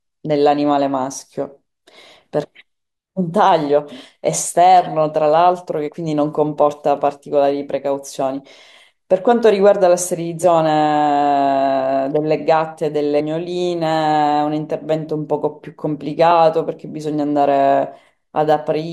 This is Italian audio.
nell'animale maschio, perché un taglio esterno, tra l'altro, che quindi non comporta particolari precauzioni. Per quanto riguarda la sterilizzazione delle gatte e delle cagnoline, è un intervento un poco più complicato perché bisogna andare ad